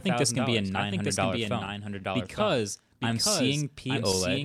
$1000. I think this can be a $900 phone because I'm seeing P OLED,